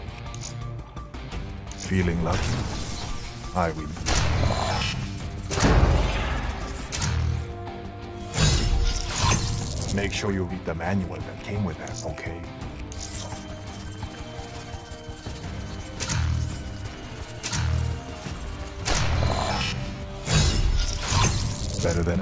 feeling lucky, I will. Make sure you read the manual that came with that, okay? Better than